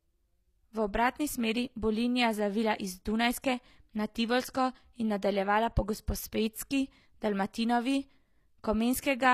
V obratni smeri bo linija zavila z Dunajske na Tivolsko in nadaljevala po Gosposvetski, Dalmatinovi, Komenskega,